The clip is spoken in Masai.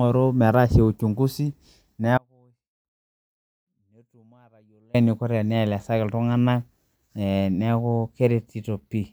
eniko tenielesaki ltunganak neaku keretito pii